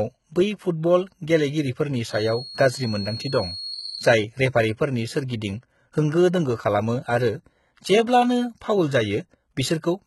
बै फुटबल गेलेगिरिफोरनि सायाव गाज्रि मोन्दांथि दं, जाय रेफारिफोरनि सोरगिदिं होंगो-दोंगो खालामो आरो जेब्लानो फाउल जायो, बिसोरखौ